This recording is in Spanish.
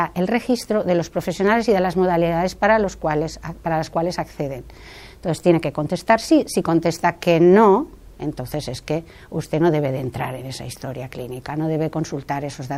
el registro de los profesionales y de las modalidades para, las cuales acceden. Entonces tiene que contestar sí, si contesta que no, entonces es que usted no debe de entrar en esa historia clínica, no debe consultar esos